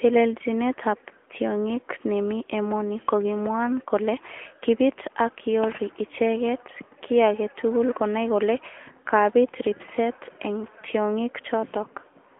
Teleljinet ab tyongik nemi emoni kokimwankole kibit ak yori icheket ki age tugul konai kole kabit ribset eng tyongik chotok.